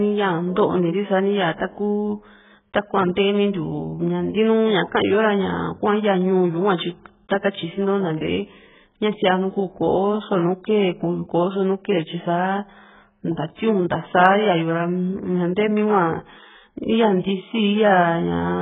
ya ntoo´ni ri sáni ya taku takua´ntemintiu ñaa ntiinu ña ka´an yo ra ña ñáa kua íya ñuu yu hua tyi takatyi yu sinto nta nti´ve ña sianu ku koo´so nú kee kuyo ko´so nu kee tyi saa nta tiun nta sá yaa´yu ra ña nteemi hua íya ntisi íya ñaa